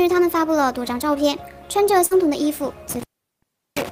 他们发布了多张照片，穿着相同的衣服、姿